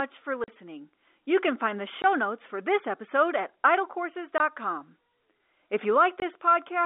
for listening. You can find the show notes for this episode at idolcourses.com. If you like this podcast